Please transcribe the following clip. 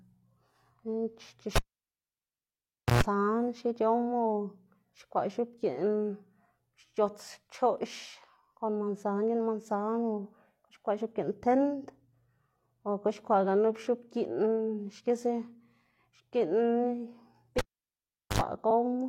c̲h̲ixkwaꞌ mansan xki c̲h̲owma o c̲h̲ixkwaꞌ x̱oꞌb c̲h̲ots pchoꞌx kon mansan giꞌn mansan, o c̲h̲ixkwaꞌ x̱oꞌbgiꞌn tind o guxkwaꞌga nup x̱oꞌbgiꞌ xkisa giꞌn guxkwaꞌga gowma,